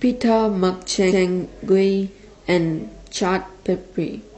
Pita Makchang Gui and Chaat Papri